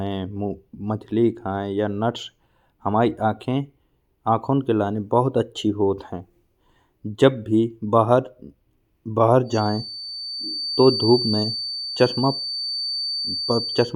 खाएं मछली खाएं या नट्स हामै आखन के लिए बहुत अच्छे होत हैं। जब भी बाहर जाएं तो धूप में चश्मा